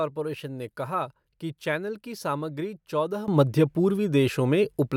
incorporation ने कहा कि चैनल की सामग्री चौदह मध्य पूर्वी देशों में